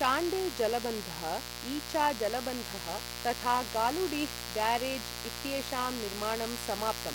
चाण्डिल् जलबन्धः, ईचा जलबन्धः तथा गालुडीह् ब्यारेज् इत्येषां निर्माणं समाप्तम्।